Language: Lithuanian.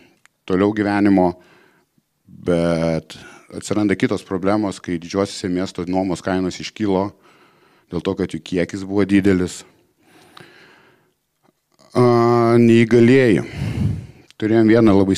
toliau gyvenimo, bet atsiranda kitos problemos, kai didžiosiuose miesto nuomos kainos iškylo dėl to, kad jų kiekis buvo didelis. A, neįgalėjai. Turėjom vieną labai